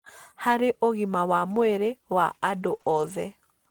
harĩ ũgima wa mwĩrĩ wa andũ othe.